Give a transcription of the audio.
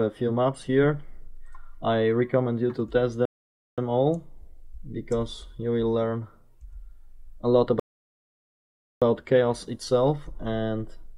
a few maps here. I recommend you to test them all because you will learn a lot about chaos itself and